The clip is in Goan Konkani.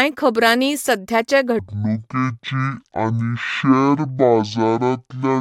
खबरांनी सध्याचे घडणुकेची आनी शेअर बाजारांतल्या